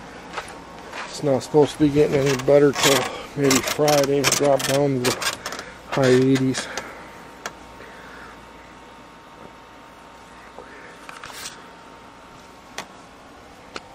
It's not supposed to be getting any better till maybe Friday. Drop down to the there's